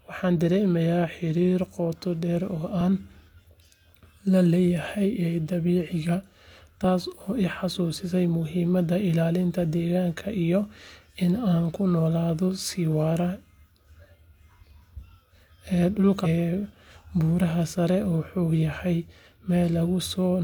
ee dulka ee buraha sare wuxu yahay meel lagu